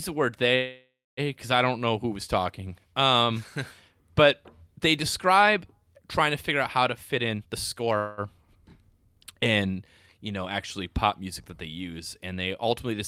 the word they because I don't know who was talking. Um, but they describe trying to figure out how to fit in the score and you know actually pop music that they use, and they ultimately